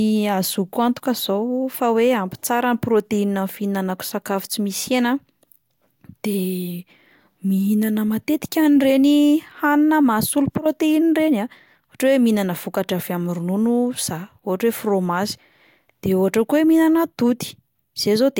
Ny ahazoako antoka zao fa hoe ampy tsara ny proteinina amin'ny fihinanako sakafo tsy misy hena de mihinana matetika an'ireny hanina mahasolo proteinina ireny aho, ohatra hoe mihinana vokatra avy amin'ny ronono izaho, ohatra hoe frômazy, de ohatra koa hoe mihinana atody, zay izao de